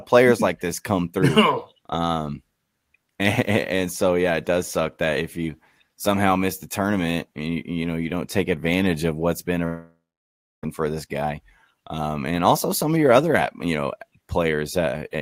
of players like this come through. Um, and, and, so yeah, it does suck that if you somehow miss the tournament, you, you, know you don't take advantage of what's been a for this guy, um, and also some of your other you know players. Uh, uh,